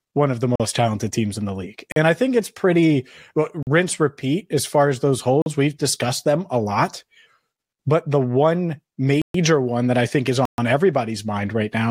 one of the most talented teams in the league. And I think it's pretty well, rinse repeat as far as those holes. We've discussed them a lot. But the one major one that I think is on everybody's mind right now